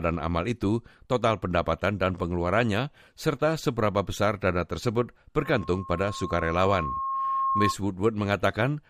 badan amal itu, total pendapatan dan pengeluarannya, serta seberapa besar dana tersebut bergantung pada sukarelawan. Miss Woodward mengatakan